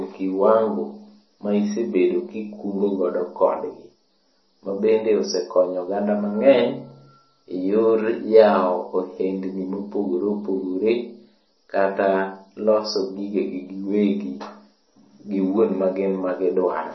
kiwango ma isebedo kikungo godo kodgi. Ma bende osekonyo oganda mang'eny, e yor yawo ohendni mopogore opogore kata loso gigegi giwegi giwuon magin gidwaro.